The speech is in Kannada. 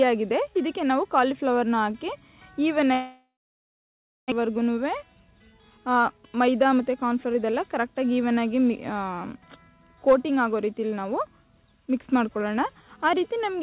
ರೆಡಿಯಾಗಿದೆ ಇದಕ್ಕೆ ನಾವು ಕಾಲಿಫ್ಲವರ್ನ ಹಾಕಿ ಕಾಲಿಫ್ಲವರ್ಗೂ ಮೈದಾ ಮತ್ತು ಕಾರ್ನ್ಫ್ಲವರ್ ಇದೆಲ್ಲ ಕರೆಕ್ಟಾಗಿ ಈವನಾಗಿ ಮಿ ಕೋಟಿಂಗ್ ಆಗೋ ರೀತಿಲಿ ನಾವು ಮಿಕ್ಸ್ ಮಾಡ್ಕೊಳ್ಳೋಣ ಆ ರೀತಿ ನಮಗೆ